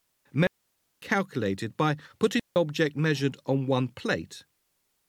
Measures calculated by putting object measured on one plate,